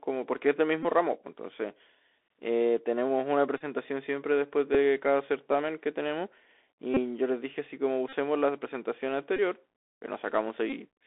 como, porque es del mismo ramo, pues, entonces... Eh, tenemos una presentación siempre después de cada certamen que tenemos. Y yo les dije así como usemos la presentación anterior, que nos sacamos 6,